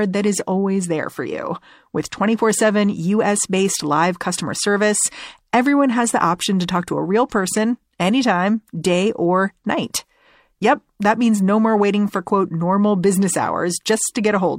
that is always there for you. With 24 7 US based live customer service, everyone has the option to talk to a real person anytime, day or night. Yep, that means no more waiting for quote normal business hours just to get a hold